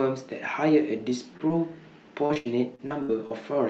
firms that hire A disproportionate number of foreign